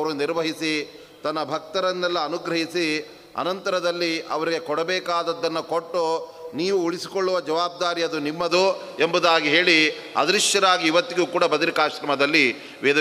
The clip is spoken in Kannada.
ಅವರು ನಿರ್ವಹಿಸಿ ತನ್ನ ಭಕ್ತರನ್ನೆಲ್ಲ ಅನುಗ್ರಹಿಸಿ ಅನಂತರದಲ್ಲಿ ಅವರಿಗೆ ಕೊಡಬೇಕಾದದ್ದನ್ನು ಕೊಟ್ಟು ನೀವು ಉಳಿಸಿಕೊಳ್ಳುವ ಜವಾಬ್ದಾರಿ ಅದು ನಿಮ್ಮದು ಎಂಬುದಾಗಿ ಹೇಳಿ ಅದೃಶ್ಯರಾಗಿ ಇವತ್ತಿಗೂ ಕೂಡ ಬದರಿಕಾಶ್ರಮದಲ್ಲಿ